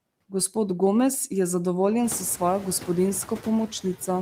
Gospod Gomez je zadovoljen s svojo gospodinjsko pomočnico.